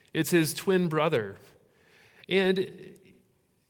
It's his twin brother. And